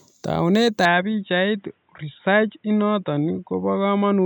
Taunet ab pichait reaserch inoto ko boo kamanutt